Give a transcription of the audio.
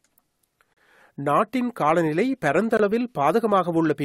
நாட்டின் காலநிலை பரந்தளவில் பாதகமாக உள்ள